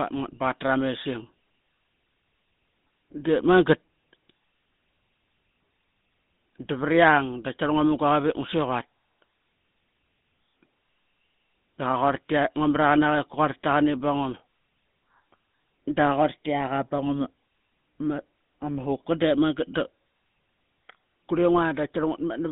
quap ngat ba qatarama essing. Dep magat da variang da qatiqar ngua lugua qavap ip ngu siquat nguam maraqana qa ip kaquar tqani barak qaqua da qaquar tia gam ama hoker qurengua da ngutmatna